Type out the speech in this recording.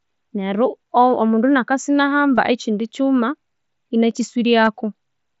neryu omundu inakasa inahamba ekindi kyuma inakiswiryaku,